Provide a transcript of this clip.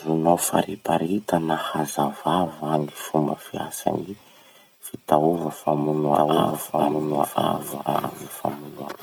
Azonao fariparita na hazavà va ny fomba fiasan'ny fitaova famonoa afo amy gny famonoa afo?